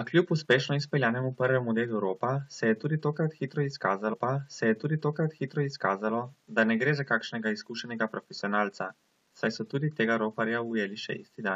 A kljub uspešno izpeljanemu prvemu delu ropa se je tudi tokrat hitro izkazalo, da ne gre za kakšnega izkušenega profesionalca, saj so tudi tega roparja ujeli še isti